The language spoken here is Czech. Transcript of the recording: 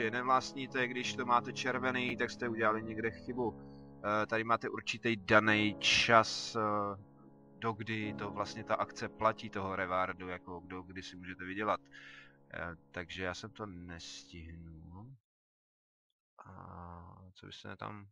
nevlastníte, když to máte červený, tak jste udělali někde chybu. Tady máte určitý daný čas, dokdy to vlastně ta akce platí toho rewardu, jako kdo, kdy si můžete vydělat. Eh, takže já jsem to nestihnu. A co byste tam...